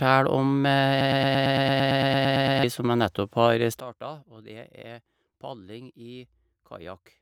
fortelle om en som jeg nettopp har starta, og det er padling i kajak.